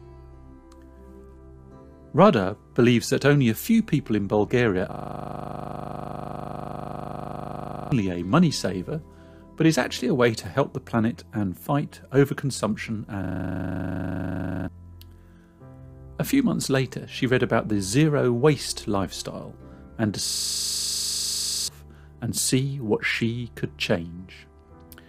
Rada believes that only a few people in Bulgaria only a money saver, but is actually a way to help the planet and fight overconsumption and A few months later, she read about the zero waste lifestyle and decided herself and see what she could change.